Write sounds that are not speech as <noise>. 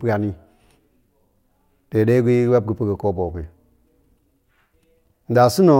pa̱an i de ɗe, <hesitation> muop ga̱ pa̱ ga̱ kobo hok i. nnasa̱na̱